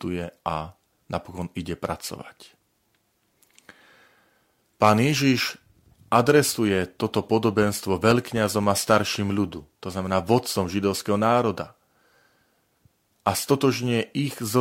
a napokon ide pracovať. Pán Ježiš adresuje toto podobenstvo veľkňazom a starším ľudu, to znamená vodcom židovského národa, a stotožňuje ich so